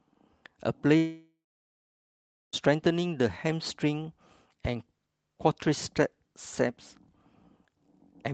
a player strengthening the hamstring and quadriceps and